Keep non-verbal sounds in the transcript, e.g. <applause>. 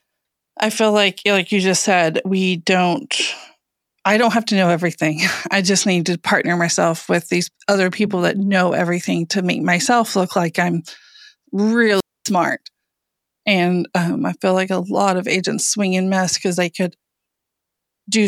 I feel like like you just said we don't I don't have to know everything. <laughs> I just need to partner myself with these other people that know everything to make myself look like I'm really smart. And um, I feel like a lot of agents swing and miss because they could do